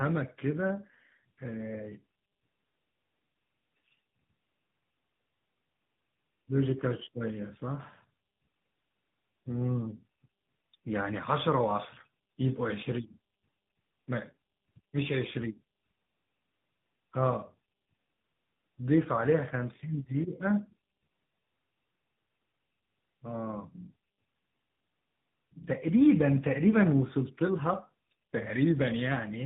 افهمك كده لوجيكال شوية صح؟ مم. يعني عشرة وعشرة يبقوا عشرين ما مش عشرين اه ضيف عليها خمسين دقيقة اه تقريبا تقريبا وصلت لها تقريبا يعني